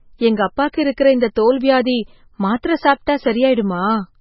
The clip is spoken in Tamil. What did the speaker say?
எங்க அப்பாக்கு இருக்கிற இந்த தோல் வியாதி மாத்திர சாப்பிட்டா சரியாயிடமா